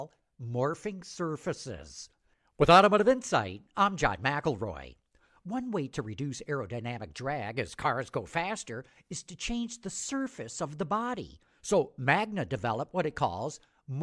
morphing surfaces. With Automotive Insight, I'm John McElroy. One way to reduce aerodynamic drag as cars go faster is to change the surface of the body. So, Magna developed what it calls